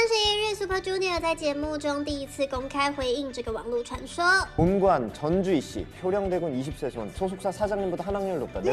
十一日，Super Junior 在节目中第一次公开回应这个网络传说。本贯全州一氏，彪령대군二十세 손， 소속사사장님보다한확률높 다， 내